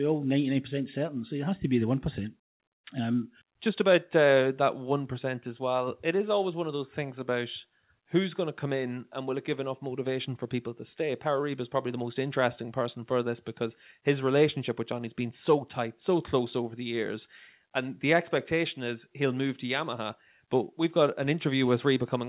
We're all 99% certain, so it has to be the 1%. Um, Just about uh, that 1% as well, it is always one of those things about who's going to come in and will it give enough motivation for people to stay? Pere Riba is probably the most interesting person for this because his relationship with Johnny's been so tight, so close over the years. And the expectation is he'll move to Yamaha. But we've got an interview with Riba coming